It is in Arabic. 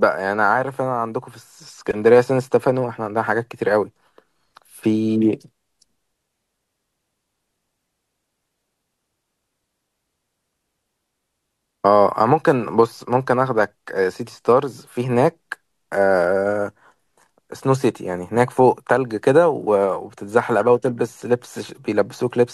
بقى يعني انا عارف انا عندكم في اسكندرية سان ستيفانو احنا عندنا حاجات كتير قوي في اه آه، ممكن بص ممكن اخدك آه، سيتي ستارز في هناك آه، سنو سيتي يعني هناك فوق تلج كده و- وبتتزحلق بقى وتلبس لبس ش- بيلبسوك لبس